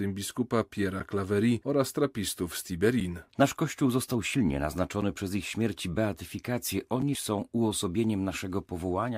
tym biskupa Piera Claveri oraz trapistów z Tiberin. Nasz Kościół został silnie naznaczony przez ich śmierć i beatyfikację. Oni są uosobieniem naszego naszego powołania,